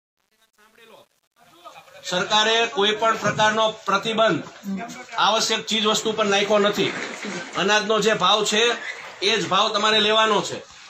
વાત સાંભળી લો સરકારે કોઈ પણ પ્રકારનો પ્રતિબંધ આવશ્યક ચીજ વસ્તુ પર નાખ્યો નથી અનાજનો જે ભાવ છે એ જ ભાવ તમારે લેવાનો છે